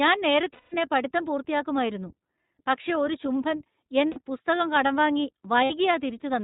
ഞാന്‍ നേരത്തെ തന്നെ പടിത്തം പൂർത്തിയാക്കുമായിരുന്നു, പക്ഷേ ഒരു ശുംഭൻ എന്‍റെ പുസ്തകം കടം വാങ്ങി വൈകിയാ തിരിച്ചു തന്നേ!